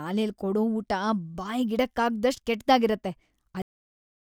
ಶಾಲೆಲ್ ಕೊಡೋ ಊಟ ಬಾಯ್ಗಿಡಕ್ಕಾಗ್ದಷ್ಟ್‌ ಕೆಟ್ದಾಗಿರತ್ತೆ;